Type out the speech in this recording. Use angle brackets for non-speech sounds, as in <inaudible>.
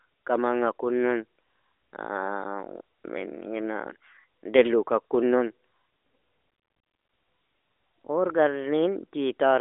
kamanga kunnon, <hesitation> menigina deluka kunnon, orgarnin, jitari.